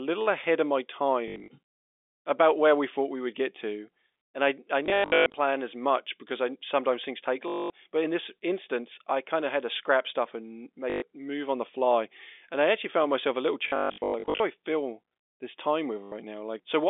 little ahead of my time about where we thought we would get to and I, I now don't plan as much because I sometimes things take But in this instance, I kind of had to scrap stuff and make move on the fly, and I actually found myself a little challenged by like, what do I fill this time with right now? Like, so what